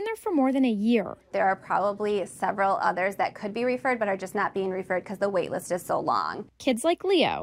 there for more than a year. There are probably several others that could be referred but are just not being referred because the wait list is so long. Kids like Leo.